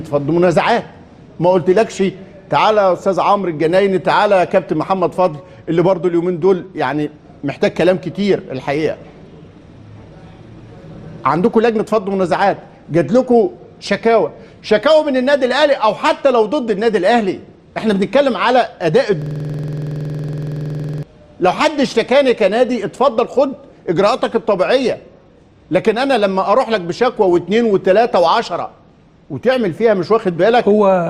فض منازعات ما قلتلكش تعالى يا استاذ عمرو الجنايني تعالى يا كابتن محمد فضل اللي برضو اليومين دول يعني محتاج كلام كتير الحقيقه عندكم لجنه فض ونزاعات جات لكم شكاوى شكاوى من النادي الاهلي او حتى لو ضد النادي الاهلي احنا بنتكلم على اداء الدور لو حد اشتكاني كنادي اتفضل خد اجراءاتك الطبيعيه لكن انا لما اروح لك بشكوى واثنين وثلاثه وعشره وتعمل فيها مش واخد بالك هو